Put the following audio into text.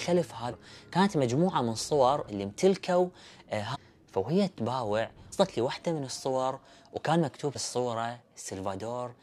خلف هذا كانت مجموعة من صور اللي امتلكوا آه، فوهي تباوع وصلت لوحدة من الصور وكان مكتوب الصورة سلفادور